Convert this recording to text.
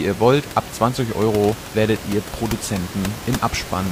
ihr wollt. Ab 20 Euro werdet ihr Produzenten im Abspann